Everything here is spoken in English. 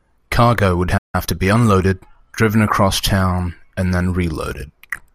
cargo would have to be unloaded, driven across town, and then reloaded.